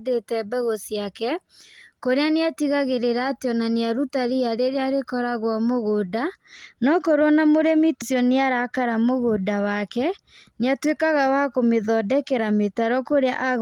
mbegũ ciake. Kũrĩa nĩ atigagĩrĩra atĩ ona nĩ aruta ria rĩrĩa rĩkoragwo mũgũnda, nokorwo na mũrĩmi ũcio nĩ arakara mũgũnda wake, nĩ atuĩkaga wa kũmĩthondekera mĩtaro kũrĩa